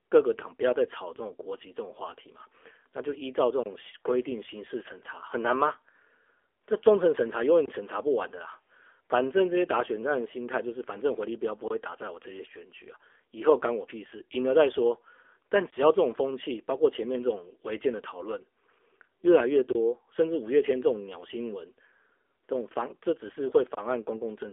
各个党不要再炒这种国籍这种话题嘛？那就依照这种规定形式审查，很难吗？这中层审查永远审查不完的啦。反正这些打选战的心态就是，反正回力标不会打在我这些选举啊，以后干我屁事，赢了再说。但只要这种风气，包括前面这种违建的讨论越来越多，甚至五月天这种鸟新闻，这种防这只是会妨碍公共政